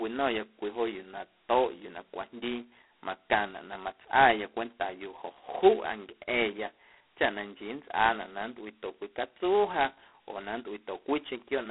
nncwino̱ⁿya cwii joo yuu na toꞌ yuu na cwajndii macaⁿnaꞌ na matsꞌaya cwenta yuujo̱cjuꞌa ncꞌa̱ya chaꞌ na nnchii nntsꞌaanaꞌ na nntꞌuiito cwii catsuu ja oo na nntꞌuiito cwiicheⁿ quiooꞌ